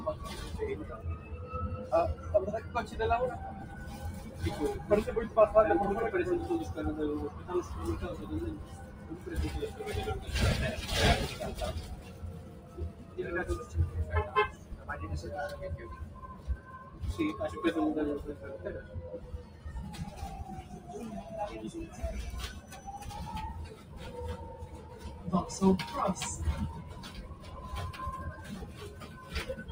é ah, a verdade que o coche de Laura tipo, parece muito mais fácil. É um problema que aparece hospital todos os supermercados, os supermercados, um preço de todos os trabalhadores das fronteiras, né? que é encartados. E na verdade, eles é Cross.